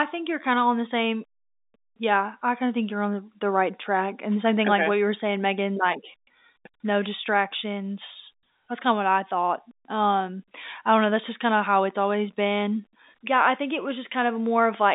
think you're kind of on the same yeah, I kind of think you're on the, the right track. And the same thing, okay. like what you were saying, Megan, like no distractions. That's kind of what I thought. Um, I don't know. That's just kind of how it's always been. Yeah, I think it was just kind of more of like,